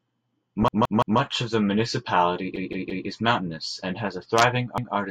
Much of the municipality is mountainous and has a thriving